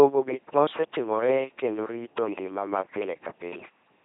Pogo gik ma osetimore, kendo rito ngima ma pile ka pile,